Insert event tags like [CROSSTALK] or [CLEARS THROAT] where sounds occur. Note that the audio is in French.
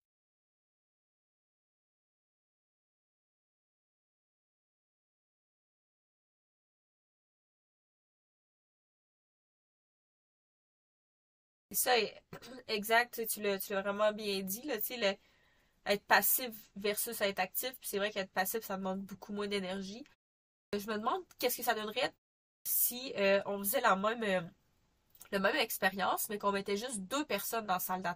C'est ça, [CLEARS THROAT] exact. tu Tu l'as, tu l'as vraiment bien dit, là, tu sais, le- être passif versus être actif. Puis c'est vrai qu'être passif, ça demande beaucoup moins d'énergie. Euh, je me demande qu'est-ce que ça donnerait si euh, on faisait la même, euh, le même expérience, mais qu'on mettait juste deux personnes dans la salle